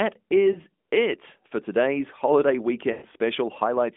that is it for today's holiday weekend special highlights